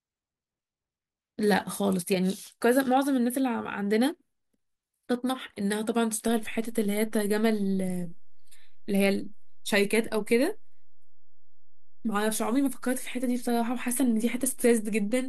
لا خالص يعني كذا معظم الناس اللي عندنا تطمح انها طبعا تشتغل في حته اللي هي الترجمه ال- اللي هي الشركات او كده معرفش عمري ما فكرت في الحته دي بصراحه وحاسه ان دي حته ستريسد جدا